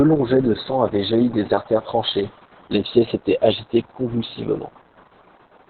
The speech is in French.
longs jets de sang avaient jailli des artères tranchées, les pieds s'étaient agités convulsivement.